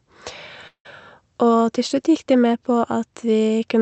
Og til slutt gikk de med på at vi